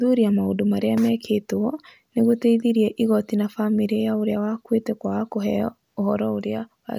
"Gũthuthuria maũndũ marĩa mekĩtwo, nĩ gũteithirie igooti na famĩlĩ ya ũrĩa wakuĩte kwaga kũheo ũhoro ũrĩa